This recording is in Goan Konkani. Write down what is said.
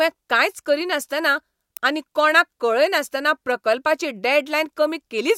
कांयच करिनासतना आनी कोणाक कळयनासतना प्रकल्पाची डॅडलायन कमी केलीच